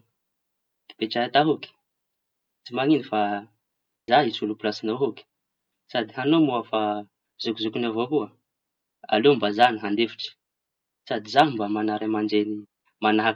Mipetraha ataoky tsy mañino fa zaho hisolo pilasiñao aôky sady añao moa efa zokizokiñy avao. Koa aleo mba za mandefitsy sady zaho mba maña ray aman-dreñy mañahaka